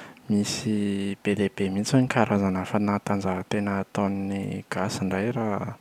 misy be dia be mihitsy ny karazana fanatanjahantena ataon’ny gasy indray raha